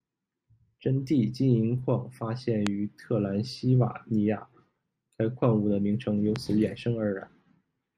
针碲金银矿发现于特兰西瓦尼亚，该矿物的名称由此衍生而来。